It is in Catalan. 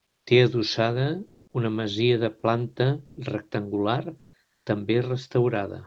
Té adossada una masia de planta rectangular, també restaurada.